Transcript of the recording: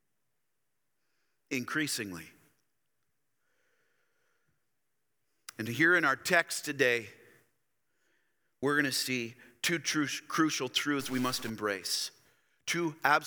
increasingly. And here in our text today, we're going to see two tru- crucial truths we must embrace. Two